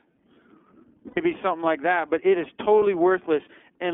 Maybe something like that, but it is totally worthless